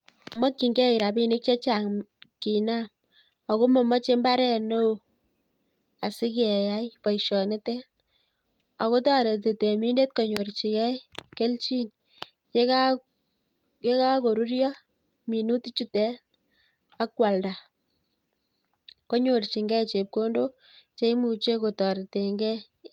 Momokying'e rabinik chechang kinam ak ko momoche imbaret neoo asikeyai boishonitet, ak ko toreti temindet konyorchike kelchin yekokoruryo minuti chutet ak kwalda konyorching'e chepkondok cheimuche kotoreteng'e